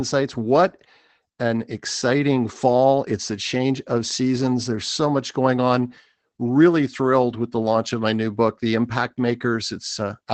Insights. What an exciting fall! It's a change of seasons. There's so much going on. Really thrilled with the launch of my new book, The Impact Makers. It's uh,